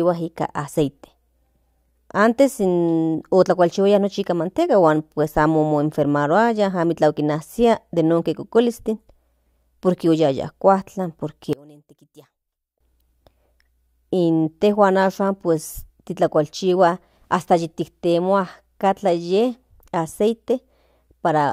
nikan aceite antes otlakualchihuaya nochi nikan manteca pues amo mo enfermaruaya amo iklan okinazia de nonke kokolizkli por que uyiaya in kuajtlan por que onentikitia intejuan ashan titlakualchihuas hasta kintemua tlaka ye aceite para